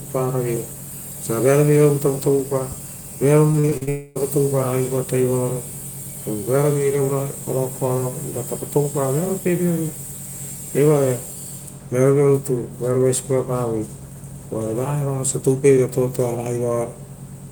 para vera oisira vearovira oearovatapo toupa oo iriavu tapo toupa ragai vuatavaro oo vearouira paupaoro vearopievira rutu, vearovira eva ia rea uvaisi pura pavoi. Uvare vaeva osia touparvera totoa va ragai aro,